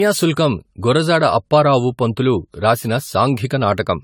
కన్యాశుల్కం గురజాడ అప్పారావు పంతులు రాసిన సాంఘిక నాటకం.